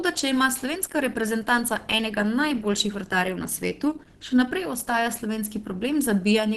Toda če ima slovenska reprezentanca enega najboljših vratarjev na svetu, še naprej ostaja slovenski problem zabijanje